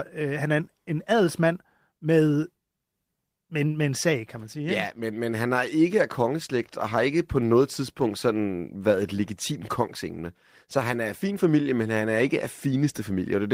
øh, han er en, en adelsmand med men, men sag, kan man sige. Ikke? Ja, men, men han er ikke af kongeslægt, og har ikke på noget tidspunkt sådan været et legitimt kongsingende. Så han er af fin familie, men han er ikke af fineste familie, og det er